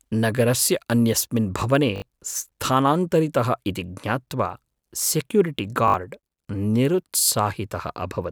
नगरस्य अन्यस्मिन् भवने स्थानान्तरितः इति ज्ञात्वा सेक्युरिटिगार्ड् निरुत्साहितः अभवत्।